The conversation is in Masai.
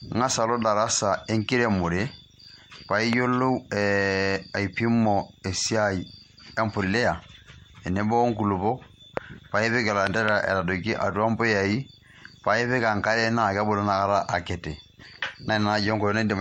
ingas alo ildarasa le inkiremore paa iyelou aipimu esiaai embolea tenebo onkulupo ppa ipik tendera aitadoki atua impuyai paa ipik enkaina aa kebulu inakata akiti, naa naijo indim